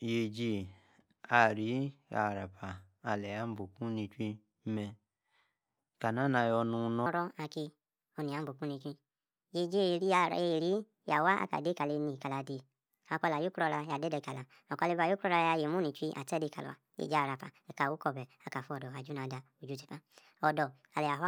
yegi arri sra-oa ya wa-ka de ka li mali ni ka-lah Adi ma-kwa la, yukru ira, ja ki makwa la yskra ora ye mae, ma-kwa ka yukru ora yaa mae yaa de- de kala imu ukau ichui a-etuse kala. Yegi arapa eka we-ikubaye, aka fudon asu na ada ojuzipa, udor yaa-waa